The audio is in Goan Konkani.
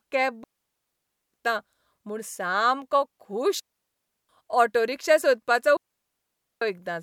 कॅब शकतां म्हूण सामको खूश ऑटो रिक्षा सोदपाचो एकदांचो.